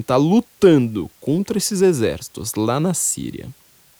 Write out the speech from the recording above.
está lutando contra esses exércitos lá na Síria